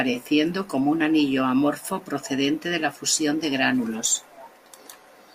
apareciendo como un anillo amorfo procedente de la fusión de gránulos.